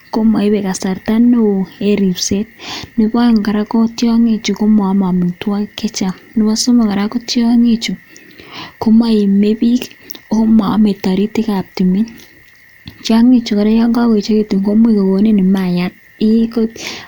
komaibe kasarta neon en ribset Nebo aeng ko tiangik Chu komayame amitwagik chechang Nebo somok ko tiangik Chu komaimebik omaame taritik ab tumin tiangik Chu koraa yangagoechekitun komuch kokoni imayat